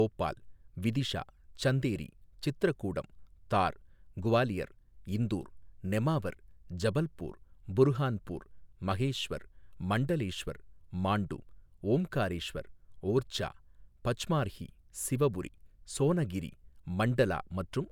போபால், விதிஷா, சந்தேரி, சித்ரக்கூடம், தார், குவாலியர், இந்தூர், நெமாவர், ஜபல்பூர், புர்ஹான்பூர், மகேஷ்வர், மண்டலேஸ்வர், மாண்டு, ஓம்காரேஸ்வர், ஓர்ச்சா, பச்மார்ஹி, சிவபுரி, சோனகிரி, மண்டலா மற்றும்